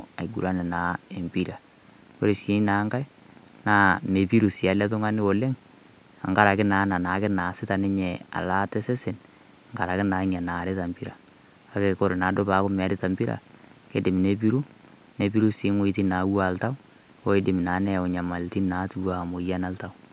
aiguran naa empira ore sii nkae mepiru sii ele tung'ani oleng tenkaraki naake ena naasita elaata osesen nkaraki naa ina naarita empira kake ore naaduo peeku meerita empira keidim nepiru nepiru siii iweitin naing'ua oltau oidip naa neyau nyamali tina moyian oltau